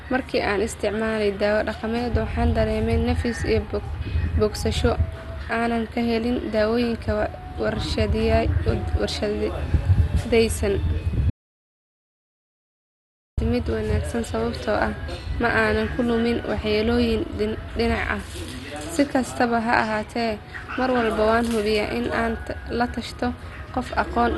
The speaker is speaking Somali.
Markii aan isticmaalay dawo dhaqameed waxaan dareemay nafis iyo bogsasho aanan ka helin dawooyinka warshadaysan. mid wanaagsan sababtoo ah ma aanan la kulmin waxyeelooyin dhinac ah. Si kastaba ha ahaatee mar walba waan hubiyaa in aan la tashado qof aqoon